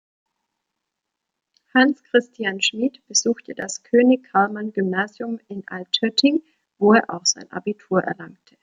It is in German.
Hans-Christian Schmid besuchte das König-Karlmann-Gymnasium in Altötting, wo er auch sein Abitur erlangte.